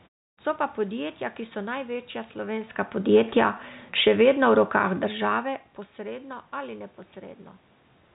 So pa podjetja, ki so največja slovenska podjetja, še vedno v rokah države, posredno ali neposredno.